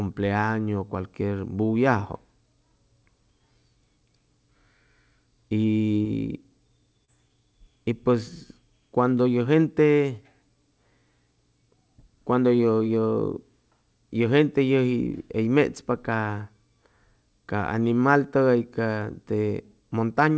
cumpleañu o cualquier buyajʉ y y pues cuando ye gente cuendo yʉ yʉ yʉ gente hʉy mechpa ca ca animal tʉgay ca te montañapʉ